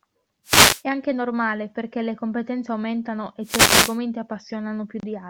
È anche normale, perché le competenze aumentano e certi argomenti appassionano più di